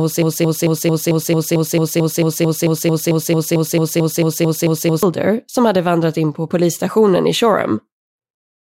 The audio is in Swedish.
Hilder som hade vandrat in på polisstationen i Shoreham.